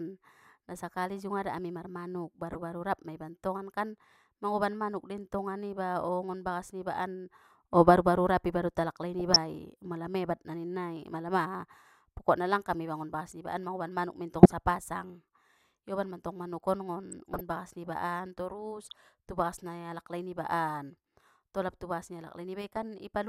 nasakali jungada ami marmanus baru baru rap miba tongankan, mangoban manuk den tongan iba nggon bagas niba an, baru baru rap iba dot alaklai niba i, mala mebat naninna i mala aha pokokna langka miba an nggon bagas niba an mangoban manuk mentong sapasang, ioban mantong manukon nggon, nggon bagas niba i torus tu bagas ni alak lai niba an, tolap tu bagas ni alaklai nibai kan i palua